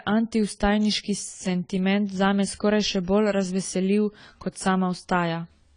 antivstajniški sentiment zame skoraj še bolj razveseljiv kot sama vstaja.